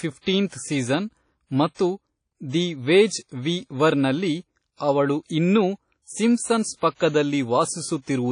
fifteenth season ಮತ್ತು "the wage we were" ನಲ್ಲಿ ಅವಳು ಇನ್ನೂ ಸಿಂಪ್ಸನ್ಸ್ ಪಕ್ಕದಲ್ಲಿ ವಾಸಿಸುತ್ತಿರುವುದನ್ನು